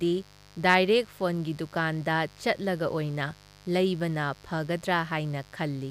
Direct ꯐꯣꯟꯒꯤ ꯗꯨꯀꯥꯟꯗ ꯆꯠꯂꯒ ꯑꯣꯏꯅ ꯂꯩꯕꯅ ꯐꯒꯗ꯭ꯔꯥ ꯍꯥꯢꯅ ꯈꯜꯂꯤ꯫